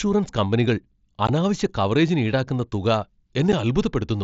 Insurance കമ്പനികൾ അനാവശ്യ കവറേജിന് ഈടാക്കുന്ന തുക എന്നെ അത്ഭുതപ്പെടുത്തുന്നു.